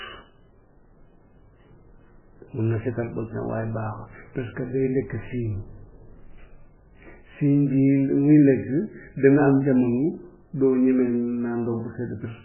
mun na setal bëñ nag waaye baaxut, parce que day lekk siiñ. Siiñ bii muy lekk dana am jamono doo ñemee naan ndox bu sedd parce